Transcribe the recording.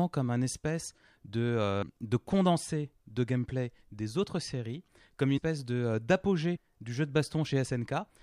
comme un espèce de, euh, de condensé de gameplay des autres séries, comme une espèce de d'apogée du jeu de baston chez SNK.